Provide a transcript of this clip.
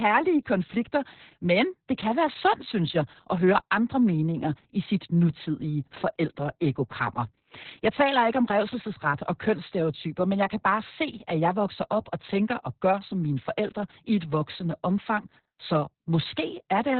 herlige konflikter, men det kan være sundt, synes jeg, at høre andre meninger i sit nutidige forældre-ekokammer. Jeg taler ikke om revselsesret og kønsstereotyper, men jeg kan bare se, at jeg vokser op og tænker og gør som mine forældre i et voksende omfang, så måske er deres